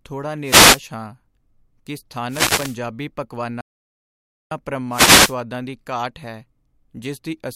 ਥੋੜ੍ਹਾ ਨਿਰਾਸ਼ ਹਾਂ ਕਿ ਸਥਾਨਕ ਪੰਜਾਬੀ ਪਕਵਾਨਾਂ ਪ੍ਰਮਾਣਿਕ ਸੁਆਦਾਂ ਦੀ ਘਾਟ ਹੈ ਜਿਸ ਦੀ